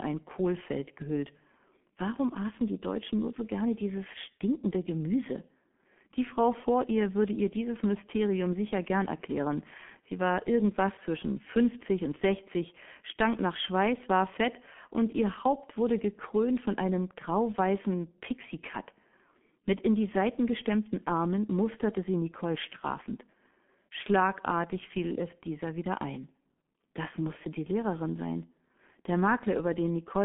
ein Kohlfeld gehüllt. Warum aßen die Deutschen nur so gerne dieses stinkende Gemüse? Die Frau vor ihr würde ihr dieses Mysterium sicher gern erklären. Sie war irgendwas zwischen 50 und 60, stank nach Schweiß, war fett und ihr Haupt wurde gekrönt von einem grauweißen Pixie-Cut. Mit in die Seiten gestemmten Armen musterte sie Nicole strafend. Schlagartig fiel es dieser wieder ein. Das musste die Lehrerin sein. Der Makler, über den Nicole